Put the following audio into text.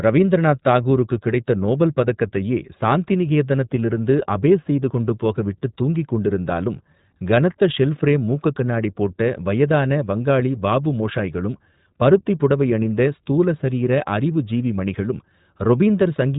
ரவீந்த்ரநாத் தாகூருக்குக் கிடைத்த நோபல் பதக்கத்தையே, சாந்திநிகேதனத்திலிருந்து அபேஸ் செய்து கொண்டுபோக விட்டுத் தூங்கிக் கொண்டிருந்தாலும், கனத்த ஷெல் ஃப்ரேம் மூக்குக் கண்ணாடி போட்ட வயதான வங்காளி பாபு மோஷாய்களும், பருத்திப் புடவையணிந்த, ஸ்தூல சரீர அறிவுஜீவி மணிகளும், ரொபீந்தர்